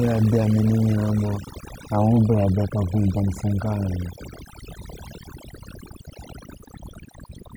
ivi abi ha umɛn ni nyanga umbɔ awu abirabɛ ka aguebɛn upfong karharha